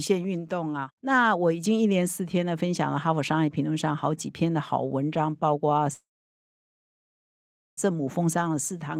限运动啊。那我已经一连四天呢，分享了哈佛商业评论上好几篇的好文章，包括圣母峰上的四堂